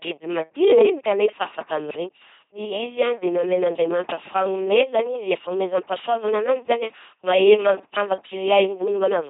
biby madinika kanefa afaka mireny, dia izy a dia namen'Andriamanitra fagnomezana izy, fagnomezam-pahasoavana ananjy zany a mahay mampitambatra i lahim-bony mbanà